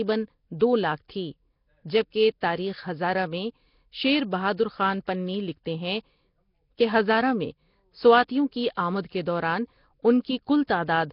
دو لاکھ تھی جبکہ تاریخ ھذارہ میں شیر بہادر خان پنی لکھتے ہیکہ ھذارہ میں سواتیوں کے امد کے دوران انکی کل تعداد